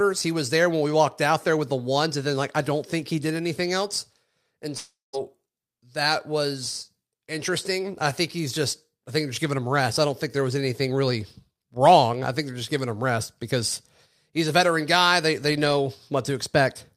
He was there when we walked out there with the ones, and then like I don't think he did anything else. And so that was interesting. I think he's just I think they're just giving him rest. I don't think there was anything really wrong. I think they're just giving him rest because he's a veteran guy. They they know what to expect